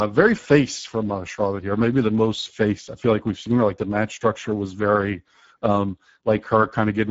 very face from uh, Charlotte here, maybe the most face. I feel like we've seen her. Like the match structure was very um, like her kind of getting